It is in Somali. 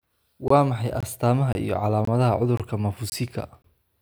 Waa maxay astamaha iyo calaamadaha cudurka Maffuccika?